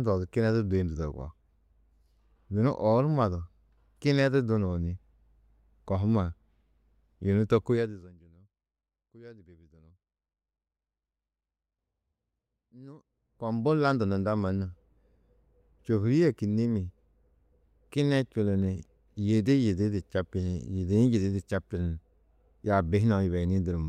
hundɑ͂ du kinedu duyundudo yugó. Yunu oor numa du kinedu dunuũ ni kohumma yunu to kuyodi zonjunú, kuyodi bibidunú. Nû kombu landu nunda mannu ̧čôhuri a kînnimmi kinečunu ni yidi yidi di čabčini, yidiĩ yidi di čabčunu ni yaabi hunã yibeyinĩ durumuũ,